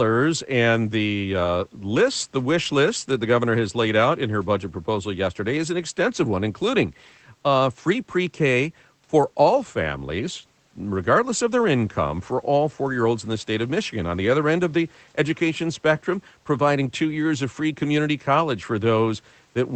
dollars. And the uh, list, the wish list that the governor has laid out in her budget proposal yesterday is an extensive one, including uh, free pre K for all families, regardless of their income, for all four year olds in the state of Michigan. On the other end of the education spectrum, providing two years of free community college for those that